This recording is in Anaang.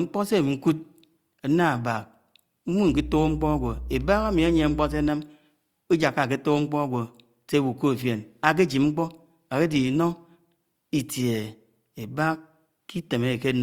ṇkpọ se ámi nkúd ami nṇá bák nwó ké túk ṇkpọ ag̱wọ ébák ami anie nkpo se nam iyaka áketúk nkpọ agwo se ewukod fien ákéjib nkpọ áde iṇo itiéhé iyém